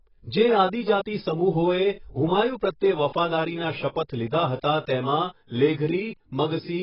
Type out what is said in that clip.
જે આદિજાતિ સમૂહોએ હુમાયુ પ્રત્યે વફાદારીના શપથ લીધા હતા તેમાં લેઘરી, મગસી,